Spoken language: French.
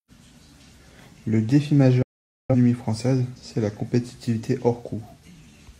Le défi majeur l’économie française, c’est la compétitivité hors coût.